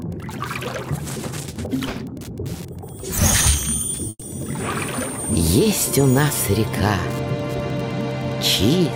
Есть у нас река, чистая,